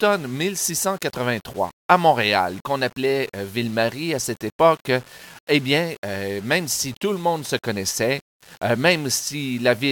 l'automne 1683, à Montréal, qu'on appelait euh, Ville-Marie à cette époque, eh bien, euh, même si tout le monde se connaissait, euh, même si la ville